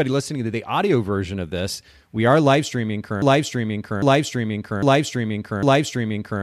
listening to the audio version of this, we are live streaming currently,